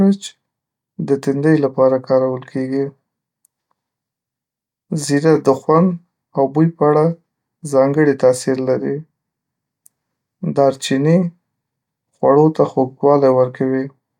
مرچ د تندۍ لپاره کارول کیږي .زیره د خوند او بوی په اړه ځانګړې تاثیر لري .دارچینی خوړو ته خوږوالی ورکوي